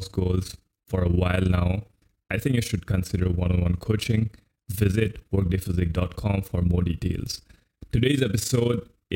goals for a while now, I think you should consider one on one coaching. Visit workdayphysique.com for more details. Today's episode